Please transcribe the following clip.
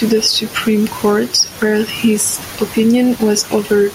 the supreme court, where his opinion was